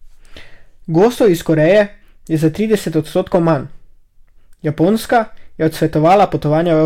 Gostov iz Koreje je za trideset odstotkov manj, Japonska je odsvetovala potovanja v